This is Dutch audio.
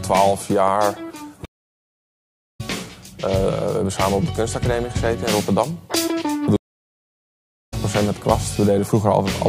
12 jaar, Eh, we hebben samen op de kunstacademie gezeten in Rotterdam. We doen 95% met kwast. We deden vroeger altijd